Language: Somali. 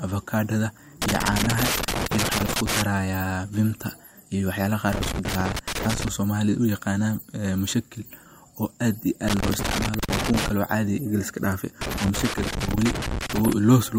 dheellitiran. Oo mushakilka oo waliba los